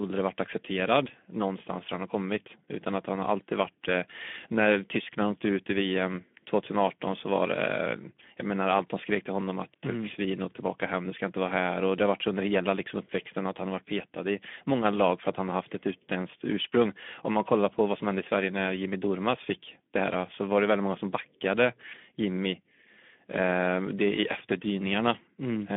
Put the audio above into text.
aldrig varit accepterad någonstans där han har kommit, utan att han har alltid varit, eh, när Tyskland åkte ut i VM 2018 så var det, jag menar allt de skrek till honom att mm. turksvin och tillbaka hem, du ska inte vara här och det har varit så under hela liksom, uppväxten att han har varit petad i många lag för att han har haft ett utländskt ursprung. Om man kollar på vad som hände i Sverige när Jimmy Durmas fick det här så var det väldigt många som backade Jimmy eh, det i efterdyningarna. Mm.